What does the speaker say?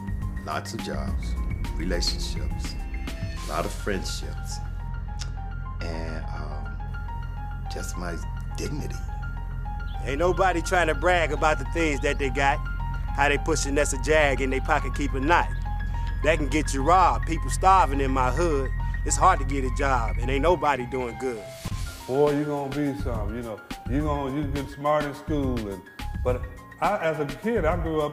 lots of jobs, relationships, a lot of friendships, and um, just my dignity. Ain't nobody trying to brag about the things that they got, how they pushing that's a jag in they pocket keep a knife. That can get you robbed. People starving in my hood. It's hard to get a job, and ain't nobody doing good. Boy, you're gonna be something, you know. You're gonna you get smart in school and but I, as a kid, I grew up,